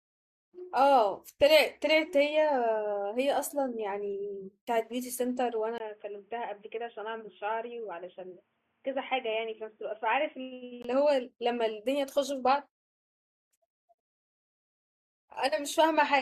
اه طلعت طلعت هي هي اصلا يعني بتاعت بيوتي سنتر وانا كلمتها قبل كده عشان اعمل شعري وعلشان كذا حاجه يعني في نفس الوقت فعارف اللي هو لما الدنيا تخش في بعض انا مش فاهمه